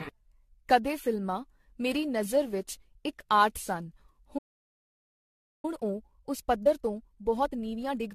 ਕਦੇ ਫ਼ਿਲਮਾਂ ਮੇਰੀ ਨਜ਼ਰ ਵਿਚ ਇਕ ਆਰਟ ਸਨ, ਹੁਣ ਉਹ ਉਸ ਪੱਧਰ ਤੋਂ ਬਹੁਤ ਨੀਵੀਂਆਂ ਡਿੱਗ